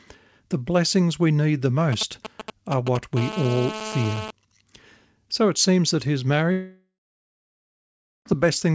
The blessings we need the most are what we all fear. So it seems that his marriage the best thing